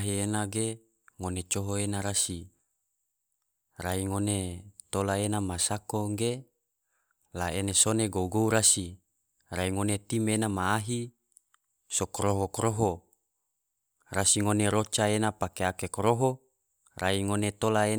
gahi ena ge ngone coho ena rasi, rai ngone tola ena ma sako ge la ene sone gou gou rasi, rai ngone tim ena ma ahi so koroho koroho, rasi ngone roca ena pake ake koroho rai ngone tola